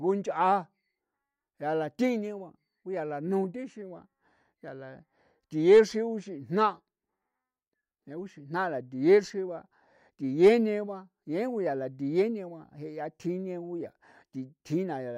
Gunch'a yaa la thini guan guyaa la nuu thixin gua yaa la thiye xri uxijna' uxijnala thiye xri ba, thiye neba ñegu ya la, thiye negua je'ya thji ne guya, thi tjina yaa